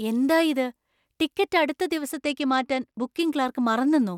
എന്താ ഇത്! ടിക്കറ്റ് അടുത്ത ദിവസത്തേക്ക് മാറ്റാൻ ബുക്കിംഗ് ക്ലാർക്ക് മറന്നെന്നോ?